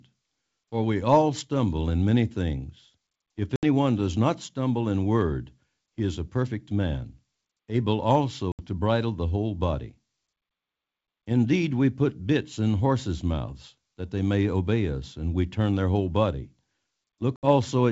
For we all stumble in many things. If anyone does not stumble in word, he is a perfect man, able also to bridle the whole body. Indeed, we put bits in horses' mouths, that they may obey us, and we turn their whole body. Look also at